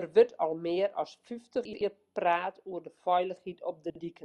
wurdt al mear as fyftich jier praat oer de feilichheid op de diken.